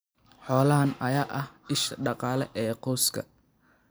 Xoolahan ayaa ah isha dhaqaale ee qoyska.